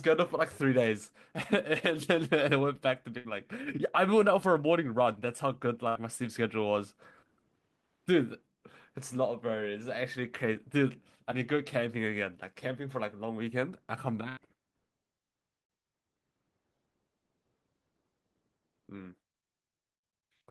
going to for like three days. And then it went back to being like yeah, I went out for a morning run. That's how good like my sleep schedule was. Dude, it's not very it's actually crazy. Dude, I need to go camping again. Like camping for like a long weekend. I come back. Mm.